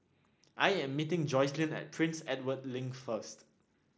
I am meeting Jocelynn at Prince Edward Link first